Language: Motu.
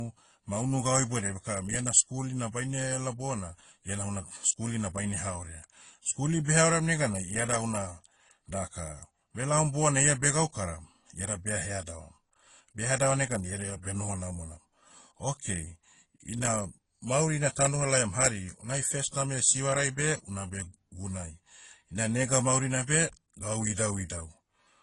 ma unu gau idoudiai bekaram. Iena skuli na baine ela bona, iana houna, skuli na baine haorea. Skuli beha oream neganai iada una, daka, belaom bona ia begaukaram, iada bea headavam. Beheadava neganai iada benoho namonam. Okay, ina, maurina tanoho laiam hari, onai first name sivarai beh, unabe gunai. Ina nega maurina beh, gau idauidau.